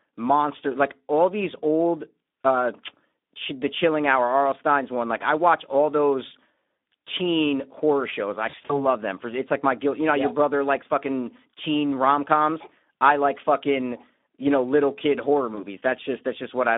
Monster, like all these old uh ch- the Chilling Hour, R.L. Stine's one. Like I watch all those teen horror shows. I still love them. For it's like my guilt. You know, yeah. your brother likes fucking teen rom coms. I like fucking you know little kid horror movies. That's just that's just what I